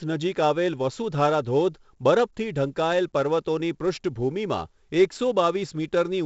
નજીક આવેલ વસુધારા ધોધ બરફથી ઢંકાયેલ પર્વતોની પૃષ્ઠભૂમિમાં એકસો બાવીસ મીટરની